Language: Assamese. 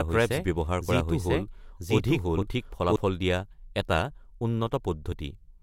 ট্ৰেপচ ব্যৱহাৰ কৰা হৈছে, যিটো হ'ল অধিক সঠিক ফলাফল দিয়া এটা উন্নত পদ্ধতি।